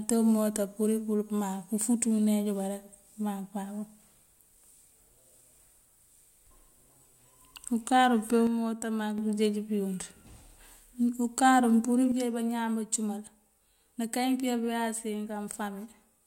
te umoota pύuri apύurir pёwёlu pёmáak ufuţ wuŋ neejuba rek pёmáak páapan ukáaru pe umoota mak pёjej pёyύunţ. Ukáaru mёmpύurir pёjej bañáan bacύmal ndákayink pёyá bayáas an fami,